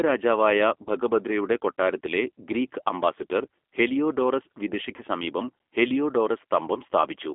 രാജാവായ ഭഗഭദ്രയുടെ കൊട്ടാരത്തിലെ ഗ്രീക്ക് അംബാസഡർ ഹെലിയോഡോറസ് വിദിഷയ്ക്ക് സമീപം ഹെലിയോഡോറസ് സ്തംഭം സ്ഥാപിച്ചു.